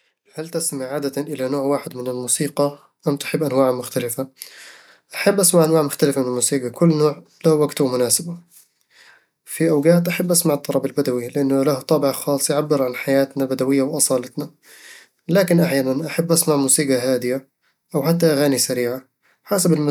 هل تستمع عادةً إلى نوع واحد من الموسيقي، أم تحب أنواعًا مختلفة؟ أحب أسمع أنواع مختلفة من الموسيقى، كل نوع له وقت ومناسبة في أوقات أحب أسمع الطرب البدوي، لأن له طابع خاص يعبر عن حياتنا البدوية وأصالتنا لكن أحيانًا، أحب أسمع موسيقى هادئة أو حتى أغاني سريعة، على حسب